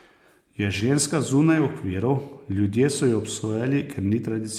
Je ženska zunaj okvirov, ljudje so jo obsojali, ker ni